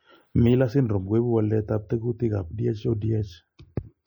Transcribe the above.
Miller syndrome koibu waletab tekutikab DHODH .